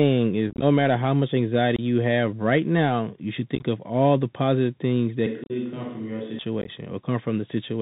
saying is no matter how much anxiety you have right now, you should think of all the positive things that could come from your situation or come from the situation.